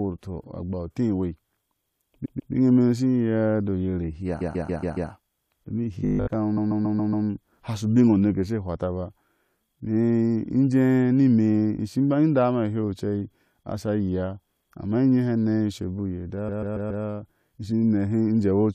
wur tɔ agba u tei iwei ubine ime yom ishi yea deo yeri ihea domin ihea kam ihashɔubino neke shejataba ime inje ni ime iban in dáá me a henu ocei asha yea amma enye hane ushe ye ada, in je`nehe in shin jewi